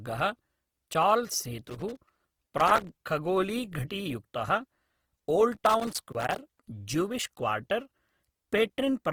चार्ल्स्सेतुः, प्राग्खगोलीयघटीयुक्तः Old Town Square, Jewish Quarter, पेट्रिन्पर्वतः,